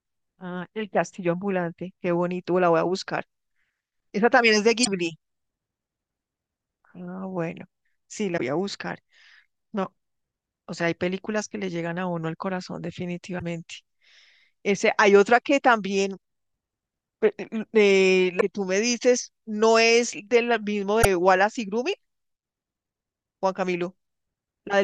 Ah, el castillo ambulante, qué bonito, la voy a buscar. Esa también es de Ghibli. Ah, bueno, sí, la voy a buscar. No, o sea, hay películas que le llegan a uno al corazón definitivamente. Ese, hay otra que también, pe- l- eh, que tú me dices, no es del mismo de Wallace y Grumit, Juan Camilo, la